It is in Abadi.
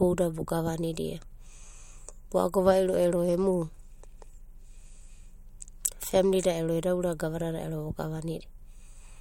iboudadai vogavanida vo ago va'iro ero emu femlida ero eda urada gavadada ero vogavanda.